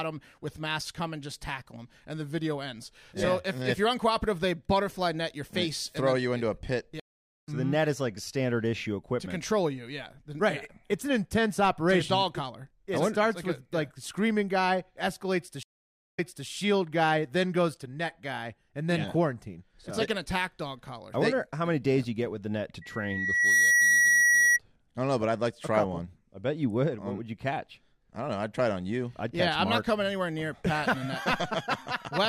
bottom, with masks come and just tackle him, and the video ends. Yeah. So if, if, you're uncooperative, they butterfly net your face, throw then, you into a pit. Yeah, so the net is like standard issue equipment. to control you. Yeah, The- Right. yeah. It's an intense It's a operation. dog collar. It wonder- starts like with a- like screaming guy, escalates to shield guy, then goes to net guy, and then quarantine. It's like an attack dog collar. I They- wonder how many days you get with the net to train before you have to use it in the field. I don't know, but I'd like to try one. I bet you would. what um, would you catch? I don't know. I'd try it on you. I'd catch yeah, I'm not coming anywhere near Pat and that. Wes